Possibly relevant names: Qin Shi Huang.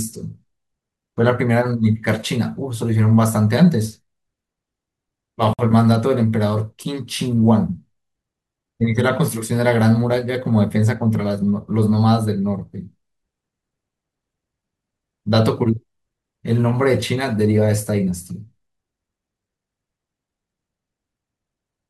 Cristo. Fue la primera en unificar China. Uh, eso lo hicieron bastante antes, bajo el mandato del emperador Qin Shi Huang. Inició la construcción de la Gran Muralla como defensa contra las no- los nómadas del norte. Dato curioso. El nombre de China deriva de esta dinastía.